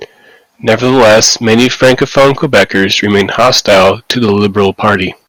Nevertheless, many francophone Quebecers remained hostile to the Liberal Party.